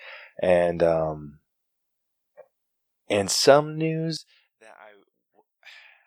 and um, and some news that I will.